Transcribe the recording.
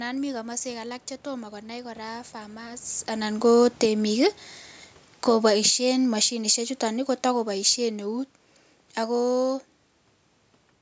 mi kamaswek alak chetoma konaikoraa temik kobaishe mashinishek chuton takobaishen neut ako